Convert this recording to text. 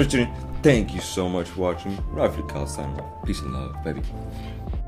much, dude. Thank you so much for watching. Rightfully, Carl Steinrock. Peace and love, baby.